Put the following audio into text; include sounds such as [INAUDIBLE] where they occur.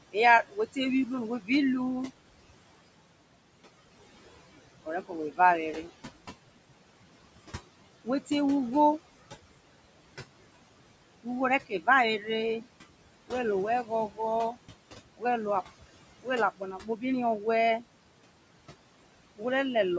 iya we te bi wo iluo no we bi lu ore ko owe evawere wete wo ugho, ugho re ke evawere ore lelie owe gho gho lelie akpo za kpobi rie owha [HESITATION] ugho re le